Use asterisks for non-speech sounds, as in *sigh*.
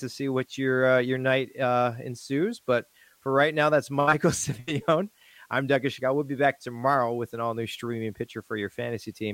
to see what your uh, your night uh, ensues. But for right now, that's *laughs* Michael Simeone. I'm Doug Chicago. We'll be back tomorrow with an all new streaming picture for your fantasy team.